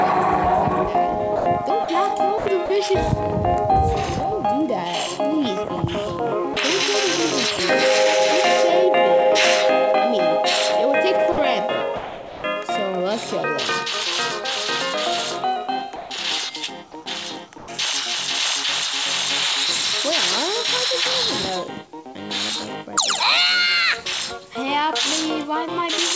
Don't block all the vicious.